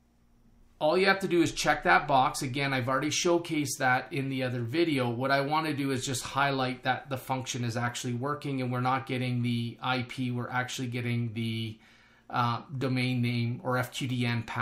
all you have to do is check that box. Again, I've already showcased that in the other video. What I want to do is just highlight that the function is actually working and we're not getting the IP, we're actually getting the uh, domain name or FQDN